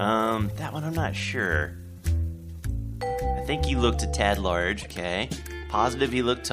Um, that one I'm not sure. I think he looked a tad large, okay. Positive he looked